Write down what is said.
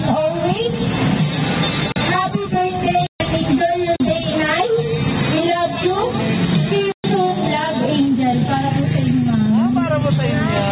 always. Happy birthday and enjoy your day and night. We love you. Seryoso love angel para po sa inyo, ma'am. Ah, para po sa inyo.